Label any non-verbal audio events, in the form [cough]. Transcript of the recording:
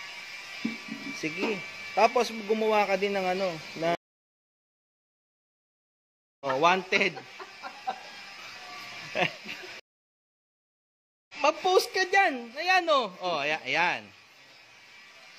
[laughs] Sige. Tapos gumawa ka din ng ano, ng oh, wanted. mag-post ka diyan. Ayan oh. Oh, ayan, ayan.